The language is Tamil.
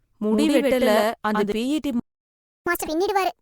முடி வெட்டல அந்த பிஇடி மாஸ்டர் பின்னிடுவாரு.